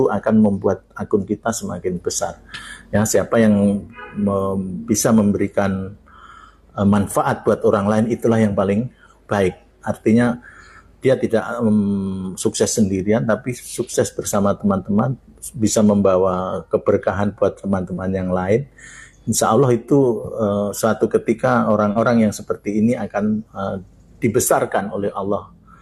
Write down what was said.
akan membuat akun kita semakin besar. Ya, siapa yang me bisa memberikan uh, manfaat buat orang lain itulah yang paling baik. Artinya dia tidak um, sukses sendirian tapi sukses bersama teman-teman bisa membawa keberkahan buat teman-teman yang lain. Insya Allah itu uh, suatu ketika orang-orang yang seperti ini akan uh, dibesarkan oleh Allah